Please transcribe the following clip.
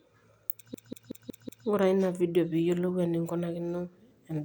ng'ura ina vedio pee iyiolou eninkunakino